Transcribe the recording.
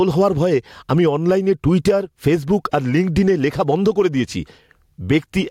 হওয়ার ভয়ে আমি অনলাইনে টুইটার, ফেসবুক আর লিঙ্কডিনে লেখা বন্ধ করে দিয়েছি। ব্যক্তি